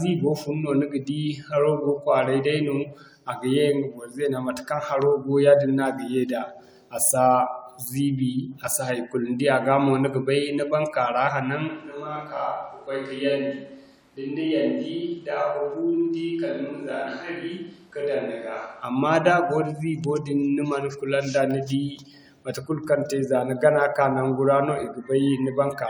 ziibo fun, ni ga di haro go kwaarey daino a ga yee ɲga bor zeena matekaŋ haro go yaadin no a ga yee da a si ziibi, a si haikulu ni di a gaa hamo ni ga bay ni baŋkaara hanan ni ma ka ka'koy ka yandi. Ni di da ni na yandi, da koogu ni di kala ni ma za ni hari, ka daŋ ni ga amma da go da ziibo dini ni man kula nda ni di matekul kaŋ te za ni gana ka niŋgu ra no i ga bay ni baŋkaara